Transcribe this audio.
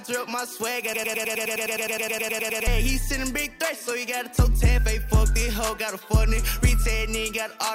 drip, my swag, got bag. He sitting big so you gotta toe tap. fake fuck this hoe, got a fuck nigga. Retag nigga, got an autumn